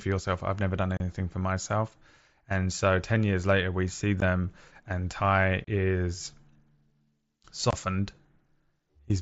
for yourself. I've never done anything for myself. And so 10 years later, we see them, and Ty is softened. He's